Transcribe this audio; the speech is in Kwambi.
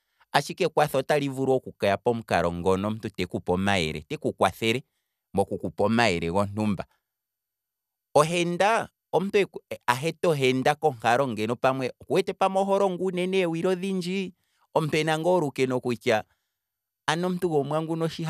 ashike ekwatho otali vulu okuya pomukalo ngono omuntu tekupe omayele, teku kwathele mokuku pa omayele gontumba, ohenda, omuntu aheta ohenda konkalo ngeno pamwe, okuwete pamwe oho longo uunene eewili odhindji, omuntu ena ngaa olukeno kutya ano omuntu go'mwa nguno shi